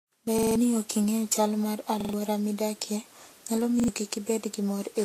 Bedo ni ok ing'eyo chal mar alwora midakie, nyalo miyo kik ibed gi mor e